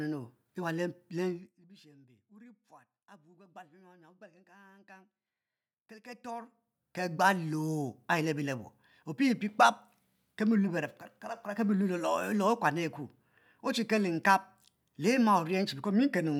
aganu ewah le bishi mbe wuri puat abu wugbagba wagbalo kankan kang kei keton kegbalo ayi lebo lebo opipie kparap kemilue lo lolo okuan eku ochi tem le mkap mi mma onen ntenn